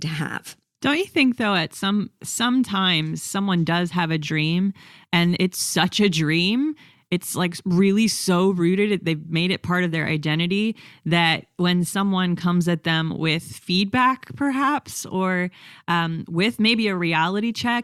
to have. Don't you think though at some sometimes someone does have a dream and it's such a dream it's like really so rooted they've made it part of their identity that when someone comes at them with feedback perhaps or um, with maybe a reality check